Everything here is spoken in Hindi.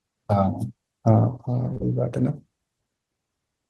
हाँ हाँ हाँ वही बात है ना